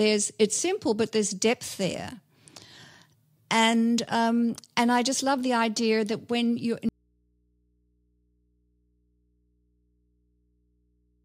there's it's simple, but there's depth there and um, and I just love the idea that when you're